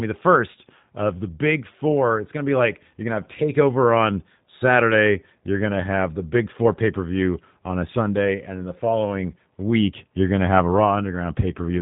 be the first of the big four. It's going to be like you're going to have TakeOver on Saturday, you're going to have the big four pay per view on a Sunday, and then the following week, you're going to have a Raw Underground pay per view.